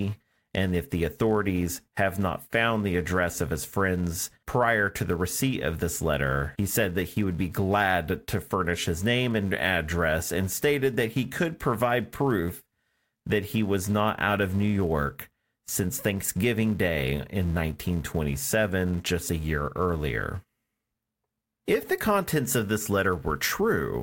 and if the authorities have not found the address of his friends prior to the receipt of this letter, he said that he would be glad to furnish his name and address and stated that he could provide proof that he was not out of New York since Thanksgiving Day in 1927, just a year earlier. If the contents of this letter were true,